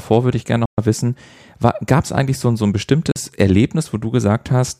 davor würde ich gerne nochmal wissen, gab es eigentlich so ein, so ein bestimmtes Erlebnis, wo du gesagt hast,